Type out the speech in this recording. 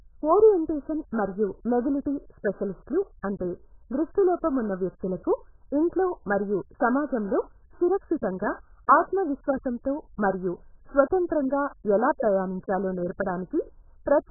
orientation మరియు mobility స్పెషలిస్ట్లు అంటే దృష్టిలోపం ఉన్న వ్యక్తులకు ఇంట్లో మరియు సమాజంలో సురక్షితంగా, ఆత్మవిశ్వాసంతో మరియు స్వతంత్రంగా ఎలా ప్రయాణించాలో నేర్పడానికి